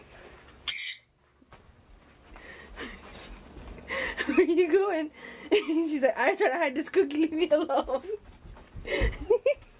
where are you going? And she's like, I'm trying to hide this cookie. Leave me alone.